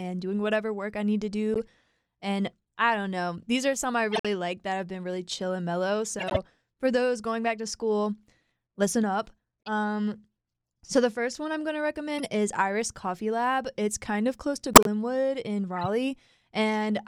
and doing whatever work I need to do, and I don't know. These are some I really like that have been really chill and mellow. So for those going back to school, listen up. Um, so the first one I'm going to recommend is Iris Coffee Lab. It's kind of close to Glenwood in Raleigh. And